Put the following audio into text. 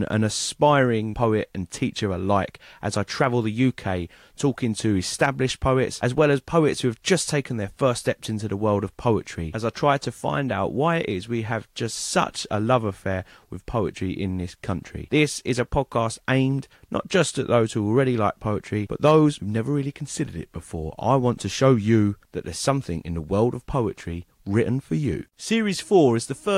an aspiring poet and teacher alike, as I travel the UK talking to established poets as well as poets who have just taken their first steps into the world of poetry, as I try to find out why it is we have just such a love affair with poetry in this country. This is a podcast aimed not just at those who already like poetry, but those who've never really considered it before. I want to show you that there's something in the world of poetry written for you. Series 4 is the first